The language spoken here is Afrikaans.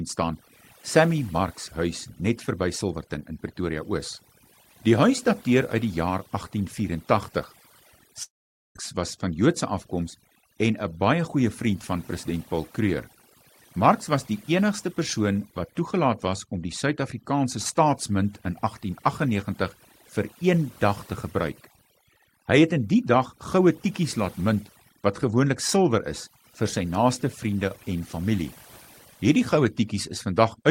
staan, Sammy Marks huis net verby Silverton in Pretoria Oos. Die huis dateer uit die jaar 1884. Sammy Marks was van Joodse afkoms en 'n baie goeie vriend van president Paul Kruger. Marks was die enigste persoon wat toegelaat was om die Suid-Afrikaanse staatsmunt in 1898 vir een dag te gebruik. Hy het in die dag goue tikkies laat munt wat gewoonlik silwer is vir sy naaste vriende en familie. Hierdie goue tikkies is vandag